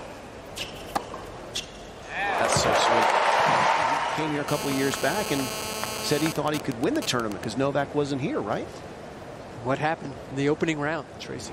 That's so sweet. He came here a couple of years back and said he thought he could win the tournament because Novak wasn't here, right? What happened in the opening round, Tracy?